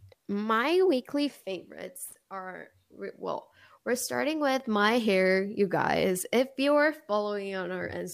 my weekly favorites are well, we're starting with my hair, you guys. If you're following on our